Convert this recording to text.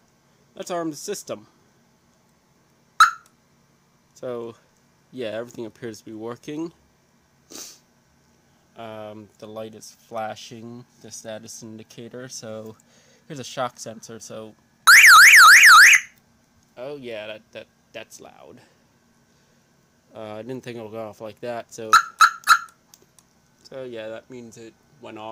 let's arm the system. So, yeah, everything appears to be working. Um, the light is flashing, the status indicator, so Here's a shock sensor, so... Oh yeah, that, that that's loud. Uh, I didn't think it would go off like that, so... So yeah, that means it went